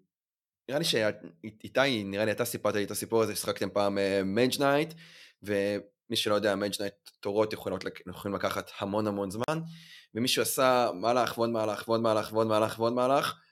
נראה לי שאיתי נראה לי אתה סיפרת לי את הסיפור הזה שחקתם פעם מג' uh, נייט ומי שלא יודע מג' נייט תורות יכולות יכולים לקחת המון המון זמן ומישהו עשה מהלך ועוד מהלך ועוד מהלך ועוד מהלך ועוד מהלך.